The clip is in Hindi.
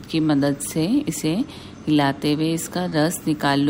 की मदद से इसे हिलाते हुए इसका रस निकाल